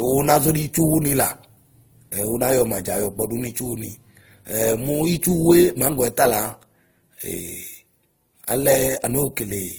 unaʒɔ n itsuwunani la. una yɔmadʒa ɔkpɔdu nitsuli. Ɛ mu itsuwue maŋgɔɛ tala, alɛɛ anoo kelee